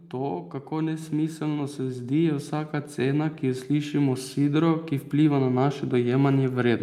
to, kako nesmiselno se zdi, je vsaka cena, ki jo slišimo, sidro, ki vpliva na naše dojemanje